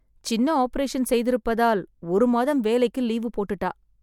சின்ன ஒப்பரேஷன் செய்திப்பதால் ஒரு மாதம் வேலைக்கு லீவு போட்டுட்டா